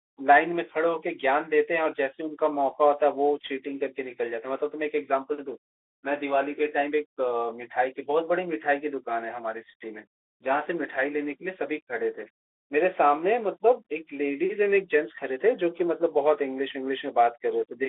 line में खड़े होकर ज्ञान देते हैं और जैसे उनका मौका होता है वो चीटिंग करके निकल जाते हैं मतलब तुम्हें एक एग्जांपल दूं मैं दिवाली के टाइम एक अ, मिठाई की बहुत बड़ी मिठाई की दुकान है हमारे सिटी में जहाँ से मिठाई लेने के लिए सभी खड़े थे मेरे सामने मतलब एक लेडीज एंड एक जेंट्स खड़े थे जो कि मतलब बहुत इंग्लिश इंग्लिश में बात कर रहे थे